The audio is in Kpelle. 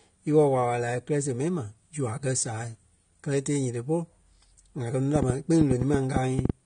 íwɔ wála-wala laa kírɛ siɣe mɛni ma zu a kɛ̀ sàa. Kɛlɛ tee nyiti polu ŋa kɛ núu da ma kpîŋ lonii ma ŋ́gaa ŋí